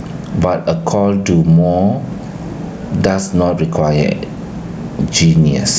but A call do more does not require genius